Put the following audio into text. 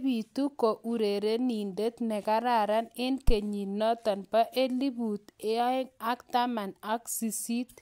nepitu ko urerindet nekararan eng kenyit nitok po eplut ang ak taman aka sisit?